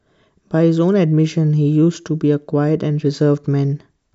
by his own admission he used to be A quiet and reserved man